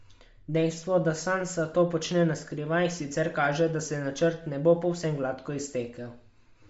Dejstvo, da Sansa to počne na skrivaj, sicer kaže, da se načrt ne bo povsem gladko iztekel.